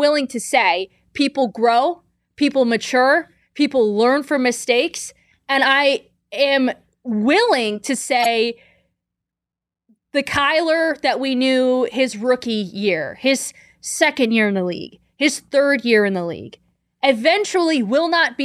willing to say people grow, people mature, people learn from mistakes. And I am willing to say the Kyler that we knew his rookie year, his second year in the league, his third year in the league, eventually will not be